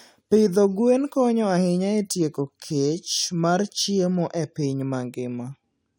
Pidho gwen konyo ahinya e tieko kech mar chiemo e piny mangima.